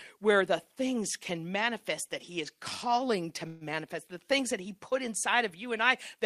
where the things can manifest that He is calling to manifest, the things that He put inside of you and I